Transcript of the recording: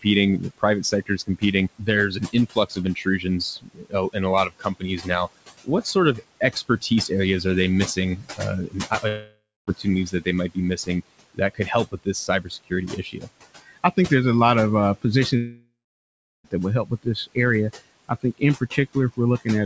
competing, the private sector is competing. There's an influx of intrusions uh, in a lot of companies now. What sort of expertise areas are they missing? Uh, uh, opportunities that they might be missing that could help with this cybersecurity issue? I think there's a lot of uh, positions that will help with this area. I think, in particular, if we're looking at uh,